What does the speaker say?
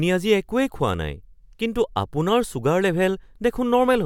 আজি একোৱেই খোৱা নাই কিন্তু আপোনাৰ ছুগাৰ লেভেল দেখোন নৰ্মেল